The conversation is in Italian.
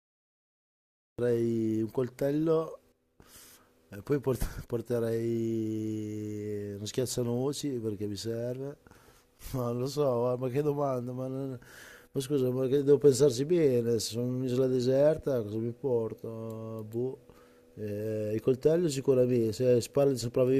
porterei un coltello E poi port- porterei uno schiaccianoci perché mi serve. Ma non lo so, guarda, ma che domanda, ma, non- ma scusa, ma che devo pensarci bene, se sono in un'isola deserta cosa mi porto? Boh. Eh, il coltello sicuramente, se si parla di